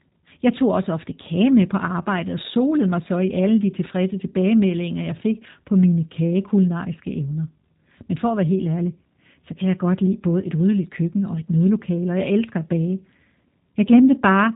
Jeg tog også ofte kage med på arbejde og solede mig så i alle de tilfredse tilbagemeldinger, jeg fik på mine kagekulinariske evner. Men for at være helt ærlig, så kan jeg godt lide både et ryddeligt køkken og et mødelokale, og jeg elsker at bage. Jeg glemte bare